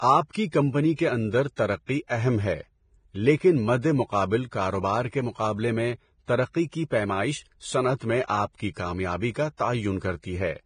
آپ کی کمپنی کے اندر ترقی اہم ہے، لیکن مدِ مقابل کاروبار کے مقابلے میں ترقی کی پیمائش صنعت میں آپ کی کامیابی کا تعین کرتی ہے۔